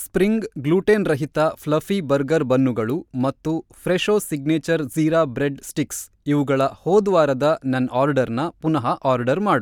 Spring ಗ್ಲೂಟೆನ್‌ರಹಿತ fluffy burger ಬನ್ನುಗಳು ಮತ್ತು Fresho signature jeera bread sticks ಇವುಗಳ ಹೋದ್ವಾರದ ನನ್‌ ಆರ್ಡರ್‌ನ ಪುನಃ ಆರ್ಡರ್‌ ಮಾಡು.